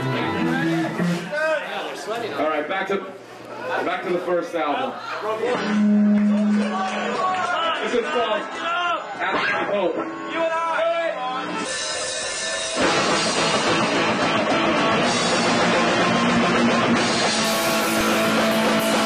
right, All right, back to back to the first album. This is called After Hope.